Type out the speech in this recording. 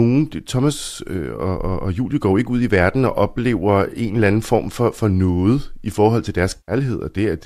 nogen, Thomas øh, og, og, og Julie går jo ikke ud i verden og oplever en eller anden form for, for noget i forhold til deres kærlighed, og det at,